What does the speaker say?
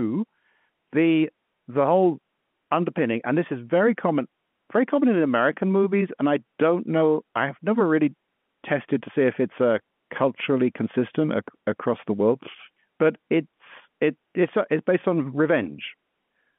the the whole underpinning, and this is very common, very common in American movies, and I don't know. I have never really tested to see if it's a uh, culturally consistent ac- across the world, but it's it it's uh, it's based on revenge.